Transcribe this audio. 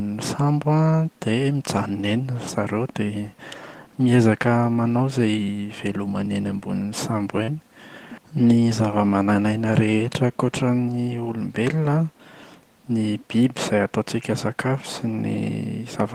sambo dia mijanona eny ry zareo dia miezaka manao izay hivelomany eny ambonin’ny sambo eny. Ny zavamananaina rehetra ankoatra ny olombelona an, ny biby izay ataontsika sakafo sy ny